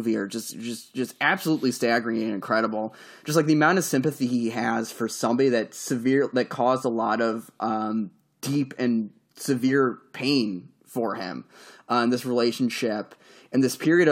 movie are just just just absolutely staggering and incredible. Just like the amount of sympathy he has for somebody that severe that caused a lot of um, deep and severe pain for him on uh, this relationship and this period